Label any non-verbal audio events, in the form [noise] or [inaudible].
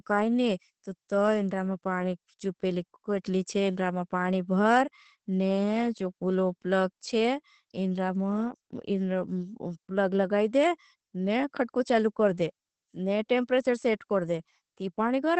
काई नहीं तो तो इन रामा पानी। की प्लास्टिकनी केटली चे इन रामा पानी भर नहीं जो कुलो प्लग। चे इन रामा [hesitation] प्लग लगाई दे नहीं खटको चालू। कर दे नहीं टेमप्रेसर सेट कर दे की पानी गरम